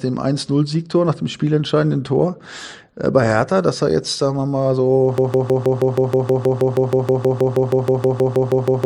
dem 1-0-Siegtor, nach dem spielentscheidenden Tor äh, bei Hertha, dass er jetzt, sagen wir mal, so